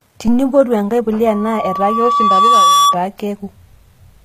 Tinipotu enkae puliya NAA etaa kewosh intapuka oo etaa keku